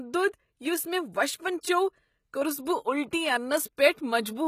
دۄد یَس مےٚ وشفن چیوٚو کوٚرُس بہٕ وُلٹی اننس پیٹھ مجبور